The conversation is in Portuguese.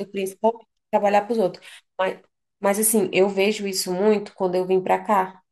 principalmente que trabalhar para os outros. Mas, mas assim, eu vejo isso muito quando eu vim para cá,